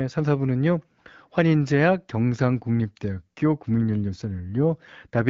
3, 4부는요. 환인제약, 경상국립대학교, 국민연료선연료,